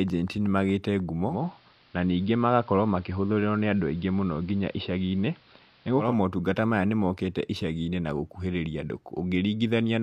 ĩjenti nĩ magĩte ngumo, na ningĩ magakorwo makĩhũthĩrwo nĩ andũ aingĩ mũno nginya icagi-inĩ, nĩ gũkorwo motungata maya nĩ mokĩte icagi-inĩ na gũkuhĩrĩria andũ ũngĩringithania